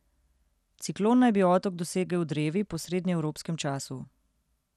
Ciklon naj bi otok dosegel drevi po srednjeevropskem času.